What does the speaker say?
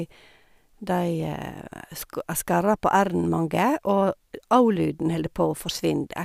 De ska skarrer på r-en, mange, og ao-lyden holder på å forsvinne.